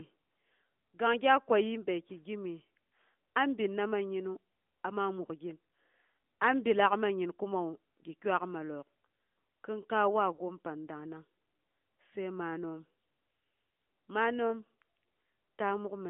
Kang gya kwayii bəiki gimyes. Am binna man ginnu amaa mukgin, am bi laak mangin kumawu, gi kuak mallook. Kinkai waagoom pang dangnang, sai maanoom, maannoom, ta murkmim